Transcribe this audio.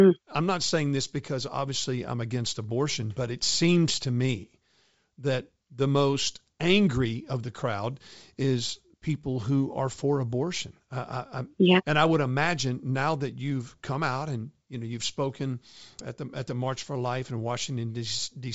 mm. I'm not saying this because obviously I'm against abortion, but it seems to me that the most angry of the crowd is people who are for abortion. I, I, yeah. And I would imagine now that you've come out and you know you've spoken at the at the March for Life in Washington D.C.